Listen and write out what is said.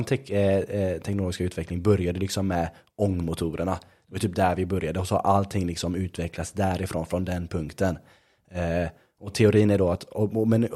te eh, eh, teknologiska utveckling började liksom med ångmotorerna. Det var typ där vi började och så har allting liksom utvecklats därifrån, från den punkten. Eh, och teorin är då att, och, och, men